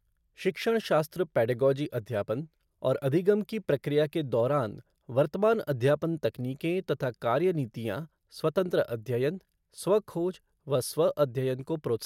शिक्षण शास्त्र पेडागॉजी अध्यापन और अधिगम की प्रक्रिया के दौरान वर्तमान अध्यापन तकनीकें तथा कार्यनीतियाँ स्वतंत्र अध्ययन, स्वःखोज व स्वःअध्ययन को